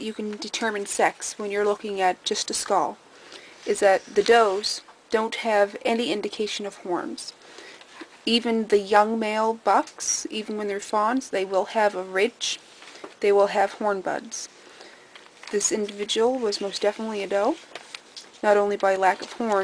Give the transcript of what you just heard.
you can determine sex when you're looking at just a skull is that the does don't have any indication of horns. Even the young male bucks, even when they're fawns, they will have a ridge. They will have horn buds. This individual was most definitely a doe, not only by lack of horns,